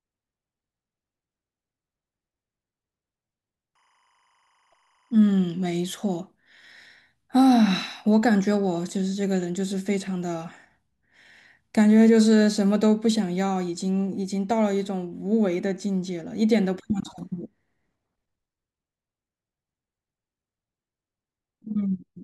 嗯，没错。啊，我感觉我就是这个人，就是非常的，感觉就是什么都不想要，已经已经到了一种无为的境界了，一点都不想成为。嗯，